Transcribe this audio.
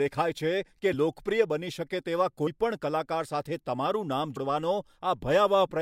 દેખાય છે કે લોકપ્રિય બની શકે તેવા કોઈપણ કલાકાર સાથે તમારું નામ જોડવાનો આ ભયાવહ